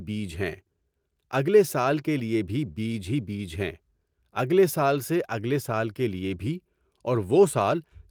بیج ہیں، اگلے سال کے لئے بھی بیج ہی بیج ہیں، اگلے سال سے اگلے سال کے لئے بھی اور وہ سال